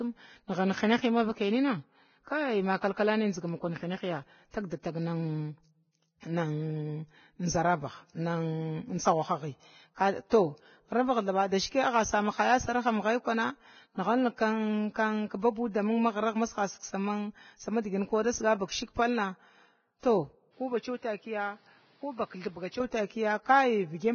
tsum naganig hinahia dənvakai nina kai ma kal kalan biziganhinahini tagdatag zarabaha nin nin tsagaha, to girava dashike sama kisa ya saraha am gai kuna nigal nig kan kan babuda masiga sig daman digina komaga siga ba shig palla, to koba cəwa takiya ko thbga cewa takiya kai vigimain